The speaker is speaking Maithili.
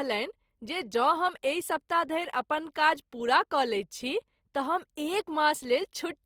कहलनि जे जौं हम एहि सप्ताह धरि अपन काज पूरा कऽ लैत छी तऽ हम एक मास लेल छुट्टी